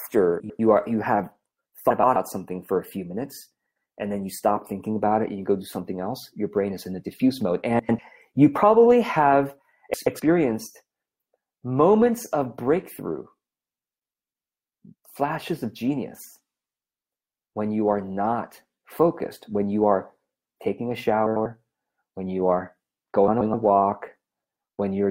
after you are you have thought about something for a few minutes and then you stop thinking about it and you go do something else, your brain is in the diffuse mode. And you probably have experienced moments of breakthrough, flashes of genius when you are not focused, when you are taking a shower, when you are going on a walk, when you're